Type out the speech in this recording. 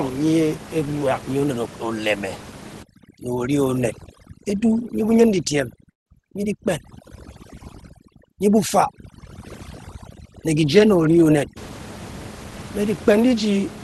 nyi enwo onet oleme me that ne ori onet edu nyi bynindidyme nyi dyikpen. nyi bu'ja'. ne kijerine ori-onet me dyikpen ndyi-ji